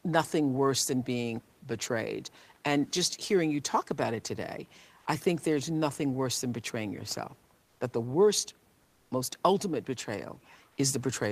nothing worse than being betrayed. And just hearing you talk about it today, I think there's nothing worse than betraying yourself. That the worst, most ultimate betrayal is the betrayal